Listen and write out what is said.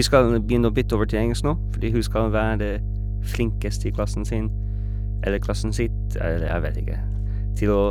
skal begynne å bytte over til engelsk nå, fordi hun skal være flinkest i klassen sin, eller klassen sitt, eller jeg vet ikke, til å